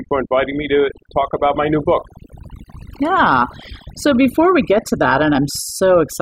for inviting me to talk about my new book. Yeah. So before we get to that, and I'm so